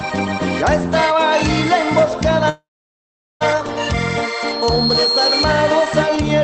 ya estaba ahí la emboscada, hombres armados salieron